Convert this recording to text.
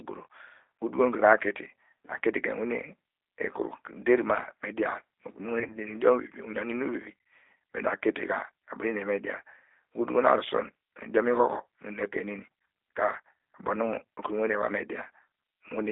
ogburo udukon nu ugaga enwane ekuru der ma me dia nu idiom vivi oyor ubo nu eni eva me dia udukon nu arusun idiom ihohor enu ekein neni ka ubo nu ekuru wane va me dia mu wane